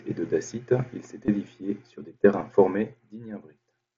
et de dacite, il s'est édifié sur des terrains formés d'ignimbrites.